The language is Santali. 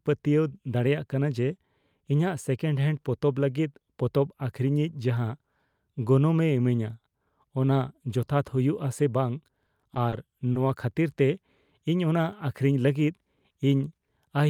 ᱯᱟᱛᱭᱟᱹᱣ ᱫᱟᱲᱮᱭᱟᱜ ᱠᱟᱱᱟ ᱡᱮ, ᱤᱧᱟᱹᱜ ᱥᱮᱠᱮᱱᱰ ᱦᱮᱱᱰ ᱯᱚᱛᱚᱵ ᱞᱟᱹᱜᱤᱫ ᱯᱚᱛᱚᱵ ᱟᱹᱠᱷᱨᱤᱧᱤᱡ ᱡᱟᱦᱟᱸ ᱜᱚᱱᱚᱝ ᱮ ᱤᱢᱟᱹᱧᱟᱹ, ᱚᱱᱟ ᱡᱚᱛᱷᱟᱛ ᱦᱩᱭᱩᱜᱼᱟ ᱥᱮ ᱵᱟᱝ ᱟᱨ ᱱᱚᱶᱟ ᱠᱷᱟᱹᱛᱤᱨᱛᱮ ᱤᱧ ᱚᱱᱟ ᱟᱹᱠᱷᱨᱤᱧ ᱞᱟᱹᱜᱤᱫ ᱤᱧ